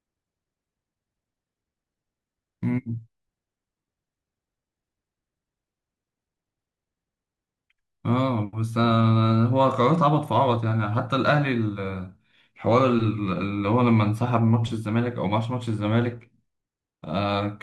مم. آه بس أنا- هو قرارات عبط في عبط يعني حتى الأهلي ال- الحوار ال- اللي هو لما انسحب من ماتش الزمالك أو ماتش ماتش الزمالك آه